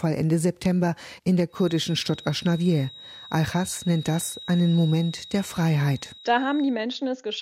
Ende September in der kurdischen Stadt Öschnavir. Al-Khas nennt das einen Moment der Freiheit. Da haben die Menschen es